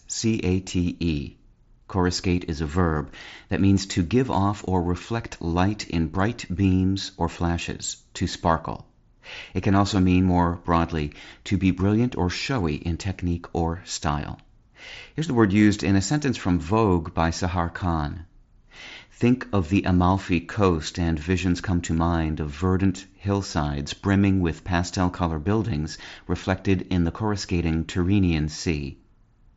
C A T E. Coruscate is a verb that means to give off or reflect light in bright beams or flashes, to sparkle. It can also mean more broadly to be brilliant or showy in technique or style. Here's the word used in a sentence from Vogue by Sahar Khan. Think of the Amalfi coast, and visions come to mind of verdant hillsides brimming with pastel color buildings reflected in the coruscating Tyrrhenian sea.